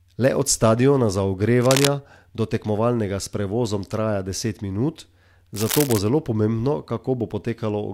Le od stadiona za ogrevanja do tekmovalnega s prevozom traja deset minut, zato bo zelo pomembno, kako bo potekalo